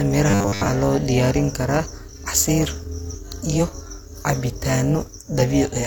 miraha waxaa loo diyaarin karaa casiir iyo cabitaanno dabiici